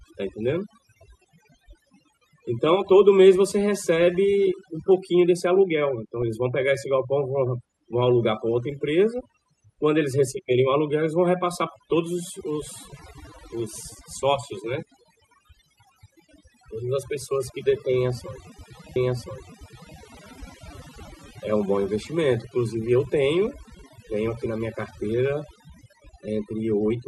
você tá entendendo? Então, todo mês você recebe um pouquinho desse aluguel. Então, eles vão pegar esse galpão, vão, vão alugar para outra empresa. Quando eles receberem o aluguel, eles vão repassar para todos os, os os sócios, né? Todas as pessoas que detêm ações. É um bom investimento. Inclusive, eu tenho, tenho aqui na minha carteira entre oito